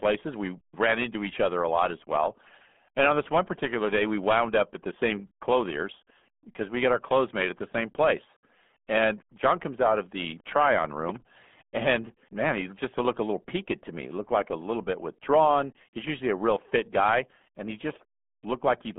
places. We ran into each other a lot as well. And on this one particular day, we wound up at the same clothier's because we got our clothes made at the same place. And John comes out of the try on room. And man, he just looked a little peaked to me, looked like a little bit withdrawn. He's usually a real fit guy, and he just looked like he'd